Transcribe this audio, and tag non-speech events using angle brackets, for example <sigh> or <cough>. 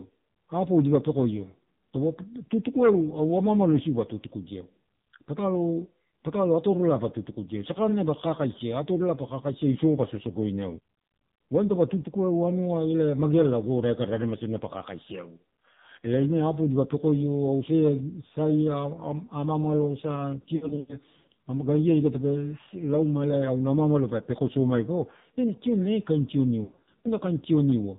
aapou dipa pekoio, taupa atorolaipa tutukueu, sakaninai paka kakaisia atorolai pakaka siaeu isiouai pasosogo ina eu. Waini taupa tutukuaeu anuai elae magealala goreaika rarema sodina pa kakaisiaeu, elae ine apou dipa pekoio au sea <unintelligible> amaamalo sa, tioni tape laumai peua tioni ekaini tioni ua, ena kain tion ua,